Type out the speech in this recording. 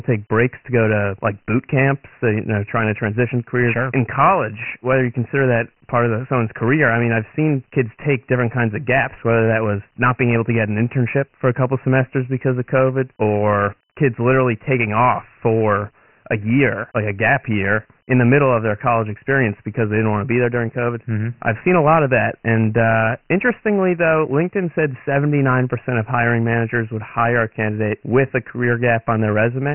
take breaks to go to like boot camps, they're, you know, trying to transition careers. Sure. In college, whether you consider that part of the, someone's career. I mean, I've seen kids take different kinds of gaps, whether that was not being able to get an internship for a couple semesters because of COVID, or kids literally taking off for a year, like a gap year, in the middle of their college experience because they didn't want to be there during COVID. Mm-hmm. I've seen a lot of that. And uh, interestingly, though, LinkedIn said 79% of hiring managers would hire a candidate with a career gap on their resume.